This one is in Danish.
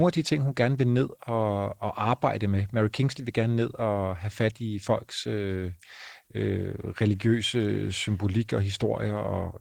af de ting, hun gerne vil ned og, og arbejde med. Mary Kingsley vil gerne ned og have fat i folks øh, øh, religiøse symbolik og historier, og